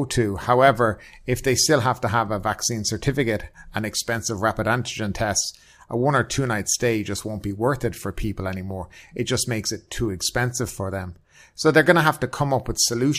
to. However, if they still have to have a vaccine certificate and expensive rapid antigen tests, a one or two night stay just won't be worth it for people anymore. It just makes it too expensive for them. So they're going to have to come up with solutions.